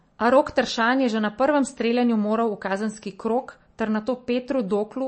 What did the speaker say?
A Rok Tršan je že na prvem streljanju moral v kazenski krog ter nato Petru Doklu